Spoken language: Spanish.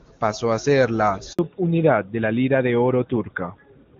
pasó a ser la subunidad de la lira de oro turca.